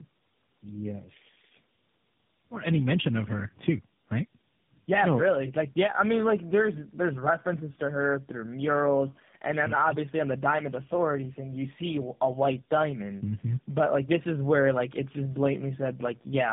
Yes, or any mention of her too, right? Yeah, no. really. Like, yeah, I mean, like, there's there's references to her through murals, and then mm-hmm. obviously on the Diamond Authority thing, you see a white diamond. Mm-hmm. But like, this is where like it's just blatantly said, like, yeah,